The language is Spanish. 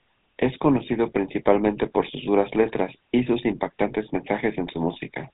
Es conocido principalmente por sus duras letras y sus impactantes mensajes en su música.